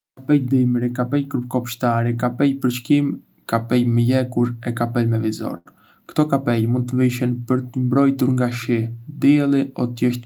Kapele dimri, kapele për kopshtari, kapele për skijim, kapele me lëkurë e kapele me vizore. Ktò kapele mund të vishen për t'u mbrojtur nga shi, dielli o thjesht